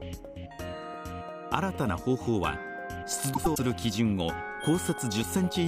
新たな方法は出動する基準を降雪10センチ